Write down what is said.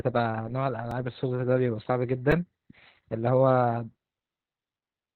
بتبقى نوع الألعاب السولز ده بيبقى صعب جدا اللي هو